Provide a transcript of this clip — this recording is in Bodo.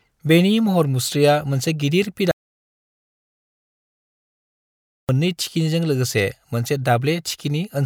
बेनि महर-मुस्रिया मोनसे गिदिर पिरामिड मोननै थिखिनिजों लोगोसे मोनसे दाब्ले थिखिनि